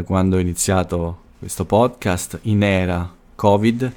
quando ho iniziato questo podcast in era Covid.